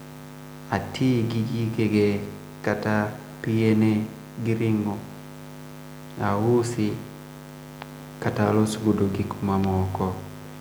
ati gi gigegi kaka piene, gi ring'o, ausi kata alos godo gik moko